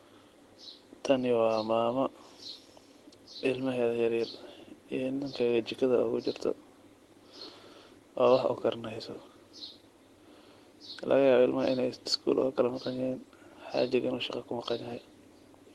Tani waa maama ilmaheeda yaryar iyo ninkeeda jika oogu jirto, oo wax u karineyso, laga yawaa ilmaha in ay iskuul ooga kala maqan yihiin, xaajig in uu shaqa ku maqan yaho